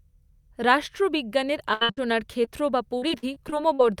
রাষ্ট্রবিজ্ঞনের আলোচনার ক্ষেত্র বা পরিধি ক্রমবর্ধমান।